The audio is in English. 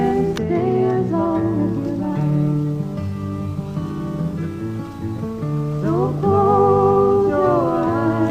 can stay as long as you like. So close your